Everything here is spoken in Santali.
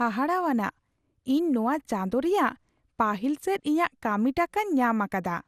ᱦᱟᱦᱟᱲᱟᱣᱟᱱᱟᱜ ! ᱤᱧ ᱱᱚᱣᱟ ᱪᱟᱸᱫᱚ ᱨᱮᱭᱟᱜ ᱯᱟᱹᱦᱤᱞ ᱥᱮᱡ ᱤᱧᱟᱜ ᱠᱟᱹᱢᱤ ᱴᱟᱠᱟᱧ ᱧᱟᱢ ᱟᱠᱟᱫᱟ